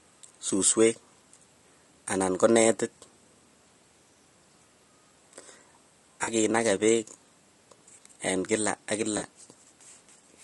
suswek anan ko netit ak inakee beek en kila ak kila